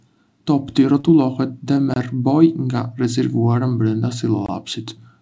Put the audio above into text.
topthi rrotullohet dhe merr bojë nga rezervuari brënda stilolapsit,